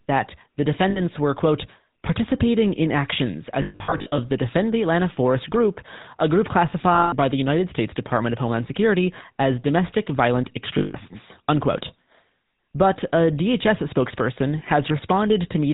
that the defendants were, quote, participating in actions as a part of the Defend the Atlanta Forest group, a group classified by the United States Department of Homeland Security as domestic violent extremists. Unquote. But a DHS spokesperson has responded to media